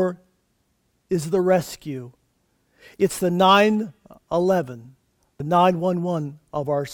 is the rescue. It's the 911, the 911 of our